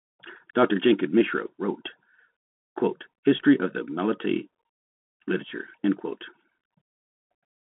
Doctor Jaikant Mishra wrote "History of Maithili literature".